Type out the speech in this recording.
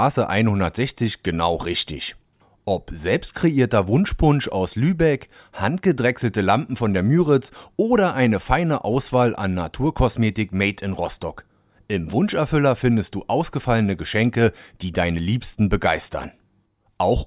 Straße 160 genau richtig. Ob selbst kreierter Wunschpunsch aus Lübeck, handgedrechselte Lampen von der Müritz oder eine feine Auswahl an Naturkosmetik made in Rostock – im Wunscherfüller findest du ausgefallene Geschenke, die deine Liebsten begeistern. Auch